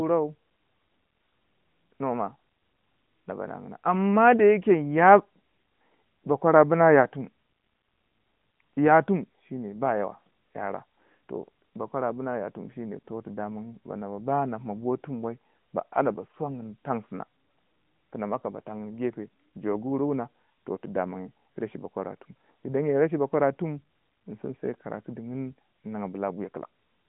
wurau noma ba ba ninga yina amma da yake ya bokora buna ya tum, ya tum shineh ba yawa yara toh bokwara buna ya tum shineh yara toh tu damangu bana buna ba anda ba ninga mun to wuna bina maka ba ta gun gefe jogu wuru wuna tu damangu rashi bokwara tum, tu dewe rashi bokora tum nyin sinse karatu wuna nyin ni gabu labuya kilan.